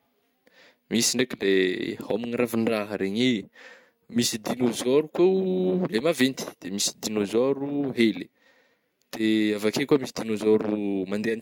misy ndraiky le hômagna ravin-draha regny eh, misy dignôzôro ko le maventy, de misy dignôzôro hely de avy akeo ko misy dignôzôro mandeha